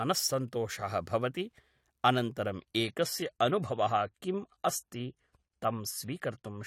मनस्संतोषः भवति अनन्तरम् एकस्य अनुभवः किम् अस्ति तं स्वीकर्तुं